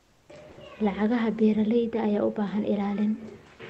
Lacagaha beeralayda ayaa u baahan ilaalin.